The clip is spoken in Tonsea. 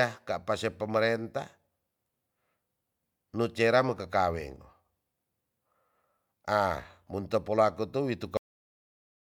kapa se pemerentah nu jra moka kaweng a munte polako to witu